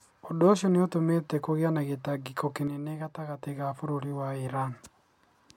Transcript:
Ũndũ ũcio nĩ ũtũmĩte kũgĩe na gĩtangiko kĩnene gatagatĩ ka bũrũri wa Iran,.